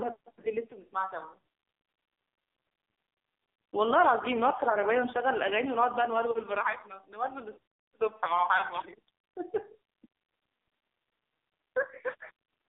بلاي ليست ونسمعها سوا والله العظيم نقعد في العربيه ونشغل الاغاني ونقعد بقى نولول براحتنا نولول الصبح مع حد واحد